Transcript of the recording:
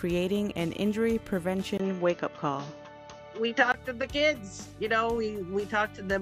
creating an injury prevention wake up call. We talk to the kids, you know, we, we talk to them